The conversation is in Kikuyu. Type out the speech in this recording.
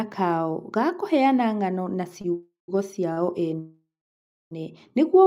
kao ga kũheana ng'ano na ciugo ciao ene nĩguo